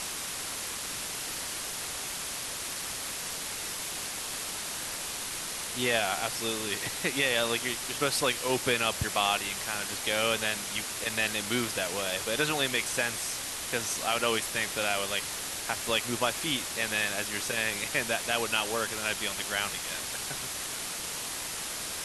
Yeah, absolutely. Yeah, yeah, like you're you're supposed to like open up your body and kind of just go, and then you and then it moves that way. But it doesn't really make sense because I would always think that I would like have to like move my feet, and then as you were saying, and that that would not work, and then I'd be on the ground again.